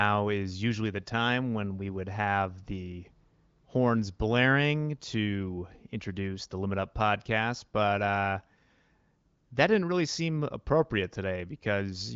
Now is usually the time when we would have the horns blaring to introduce the Limit Up podcast, but uh, that didn't really seem appropriate today because,